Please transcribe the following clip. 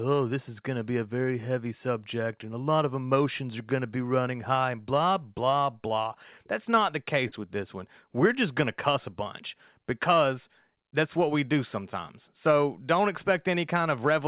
oh, this is going to be a very heavy subject and a lot of emotions are going to be running high and blah, blah, blah. That's not the case with this one. We're just going to cuss a bunch because that's what we do sometimes. So don't expect any kind of